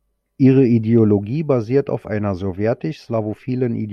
Ihre Ideologie basiert auf einer sowjetisch-slawophilen